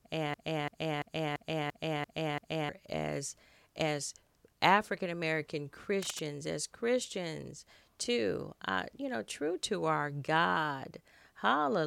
as as African American Christians, as Christians, to, uh, you know, true to our God.